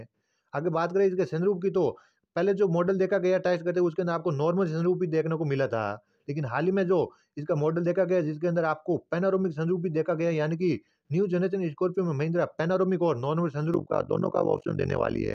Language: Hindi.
आगे बात करें इसके सनरूप की तो पहले जो मॉडल देखा गया टेस्ट करते उसके अंदर आपको नॉर्मल सनरूप भी देखने को मिला था लेकिन हाल ही में जो इसका मॉडल देखा गया जिसके अंदर आपको पेनारोमिक संरूप भी देखा गया यानी कि न्यू जनरेशन स्कॉर्पियो में महिंद्रा पेनारोमिक और नॉन संदरूप का दोनों का ऑप्शन देने वाली है